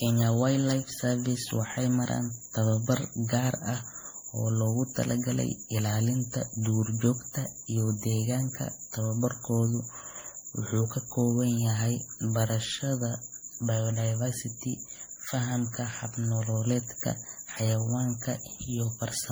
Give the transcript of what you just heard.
Waxeey maraan tababar gaar ah, wuxuu kak ooban yahay fahamka hab nololeedka